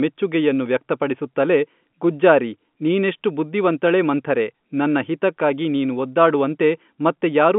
ಮೆಚ್ಚುಗೆಯನ್ನು ವ್ಯಕ್ತ ಪಡಿಸುತ್ತಲೆ ಗುಜ್ಜಾರಿ, ನೀನೆಷ್ಟು ಬುದ್ಧಿವಂತಳೇ ಮಂಥರೆ ನನ್ನ ಹಿತಕ್ಕಾಗಿ ನೀನು ಒದ್ದಾಡುವಂತೆ ಮತ್ತೆ ಯಾರೂ